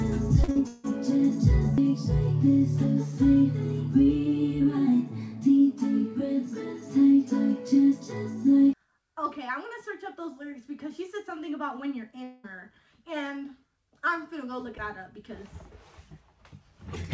when you're in her. And I'm gonna go look that up because